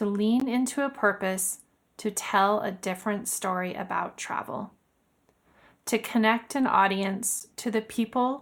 to lean into a purpose to tell a different story about travel, to connect an audience to the people